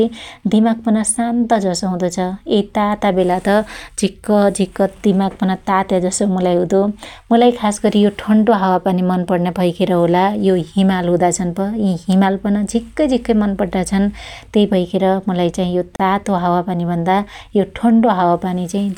दिमाक पन शान्त जसो हुदो छ । यै ताताबेला त झिक्क झिक्क झिक्क तिमाक पन तात्याजसो मुलाई हुदो । मुलाई खासगरी यो ठन्डो हावापानी मन पण्न्या भैखेर होला यो हिमाल हुदा छन प यि हिमाल पन झिक्कै झिक्कै मन पड्डा छन । त्यइ भैखेर मुलाई चाइ यो तातो हावापनी भन्दा यो ठन्डो हावा पानि चाइ